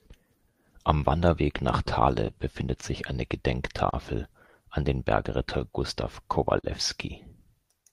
Am Wanderweg nach Thale befindet sich eine Gedenktafel an den Bergretter Gustav Kowalewski.